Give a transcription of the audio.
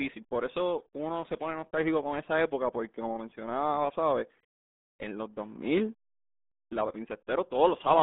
difícil. Por eso uno se pone nostálgico con esa época, porque como mencionaba, ¿sabes? En los 2000, la Pepín Cestero todos los sábados